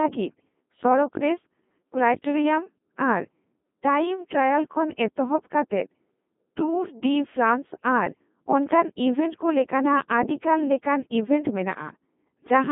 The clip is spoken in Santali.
ᱞᱟᱹᱜᱤᱫ ᱥᱚᱲᱚᱠ ᱨᱮᱥ, ᱠᱨᱟᱭᱴᱮᱨᱤᱭᱟᱢ, ᱟᱨ ᱴᱟᱭᱤᱢᱼᱴᱨᱟᱭᱟᱞ ᱠᱷᱚᱱ ᱮᱛᱚᱦᱚᱵ ᱠᱟᱛᱮᱫ ᱴᱩᱨ ᱰᱤ ᱯᱷᱨᱟᱱᱥ ᱟᱨ ᱚᱱᱠᱟᱱ ᱤᱵᱷᱮᱱᱴ ᱠᱚ ᱞᱮᱠᱟᱱᱟᱜ ᱟᱹᱰᱤᱜᱟᱱ ᱞᱮᱠᱟᱱ ᱤᱵᱷᱮᱱᱴ ᱢᱮᱱᱟᱜᱼᱟ, ᱡᱟᱦᱟᱸ